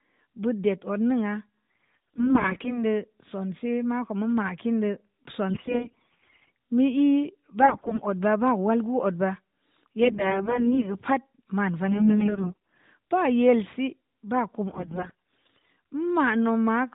bu ded odningna n ma’ kimdeu sonsee, maako mu ma’ kinde sensee, mu i baa kum odba baa mal gu odba, yedda ban niigu pad ma’n veneb nigulu roo, baa yel si, baa kum odba, ma mamma